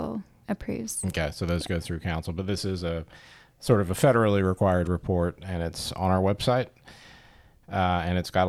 approves. Okay, so those go through council, but this is a sort of a federally required report, and it's on our website, uh, and it's got a